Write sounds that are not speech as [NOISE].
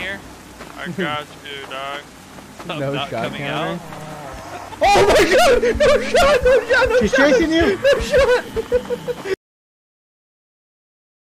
here. I [LAUGHS] got you, dog. I'm no not coming counter. out. Oh my god! No shot! No shot! No She's shot! chasing you! No shot!